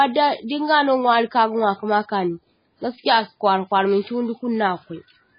da diŋ ga no nwari kaŋ aga nwa ka ma ka ni gaskiya asi kwara kwara manchi wundi kul naga kwai,